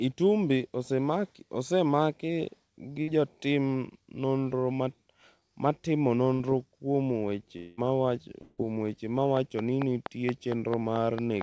Itumbi osemaki gi jotim nonro matimo nonro kuom weche mawacho ni nitie chenro mar nego